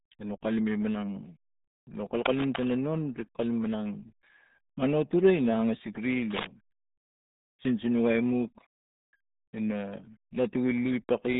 anok kalume manang no kalkalum tana nun ge kalume manang mana atura ina angasik ri lo sinsinu ai mok ina lotu ilai pakik